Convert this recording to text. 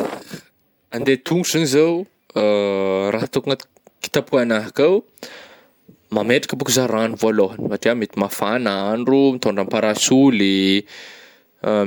handeha tongotra zany zaho raha ataoko anaty k-kitapo anahy akao, mametraka bôka zah ragno voalôhany satria mety mafana andro, mitondra parasoly ih,